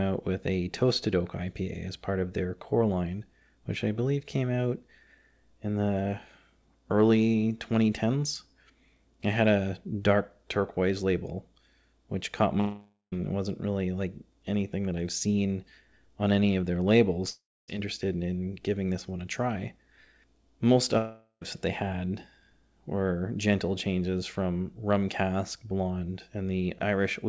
out with a toasted oak IPA as part of their core line, which I believe came out in the early 2010s. It had a dark turquoise label which caught my It wasn't really like anything that I've seen on any of their labels, interested in giving this one a try. Most types that they had were gentle changes from rum cask blonde and the Irish